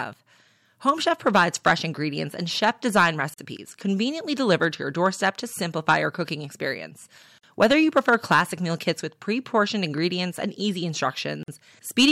of. Home Chef provides fresh ingredients and chef design recipes conveniently delivered to your doorstep to simplify your cooking experience. Whether you prefer classic meal kits with pre portioned ingredients and easy instructions, speedy